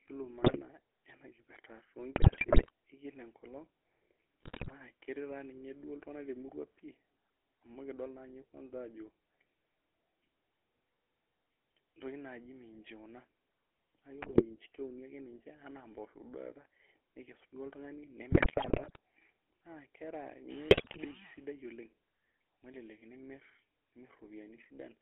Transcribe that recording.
Iyilo maana enakipirta tonkiasin ekila enkolong enkolong na keret ltunganak pii amu kidol ajo ntokitin naji minji kuna na keuni ana mposho kuna na keeta entoki sidai oleng amu elelek imir ropiyani